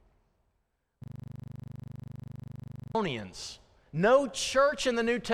Thessalonians, no church in the New